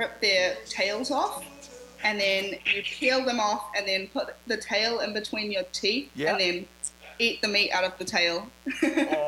rip their tails off and then you peel them off and then put the tail in between your teeth and then eat the meat out of the tail. oh,